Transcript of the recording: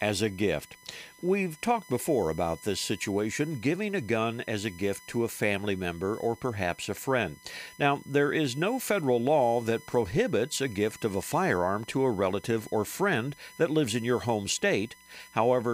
as a gift. We've talked before about this situation giving a gun as a gift to a family member or perhaps a friend. Now, there is no federal law that prohibits a gift of a firearm to a relative or friend that lives in your home state. However,